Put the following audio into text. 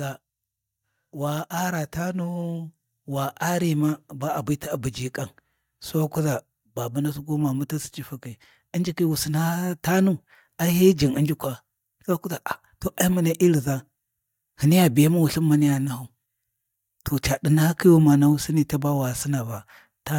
ga wa ara tanu wa arima ba abiti a buji kam sai wa kuʒa babunasi ko mamutasi ci fakhi U'njikhi wu Sina tanu ai hi jin U'njukwa Sai wa kuʒa a to ai muna Iriʒa, hiniya biyamu Wulthin maniya nahau, to ca di nahakhi wi ma nahusini taba wa Sin Va